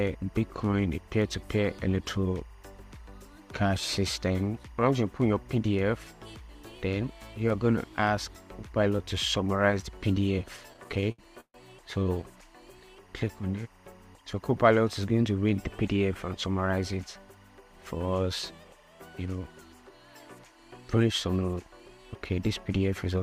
bitcoin a peer-to-peer -peer electro Cash system. Once you put your PDF, then you're going to ask Copilot to summarize the PDF. Okay, so click on it. So Copilot is going to read the PDF and summarize it for us. You know, pretty soon. Okay, this PDF is